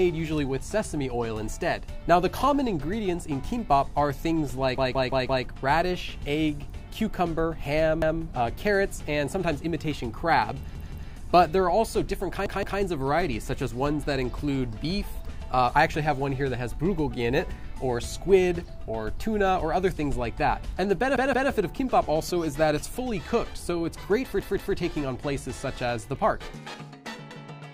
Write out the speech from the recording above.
made usually with sesame oil instead. Now, the common ingredients in kimbap are things like radish, egg, cucumber, ham, uh, carrots, and sometimes imitation crab. But there are also different kinds of varieties, such as ones that include beef. Uh, I actually have one here that has bulgogi in it, or squid, or tuna, or other things like that. And the benefit of kimbap also is that it's fully cooked, so it's great for taking on places such as the park.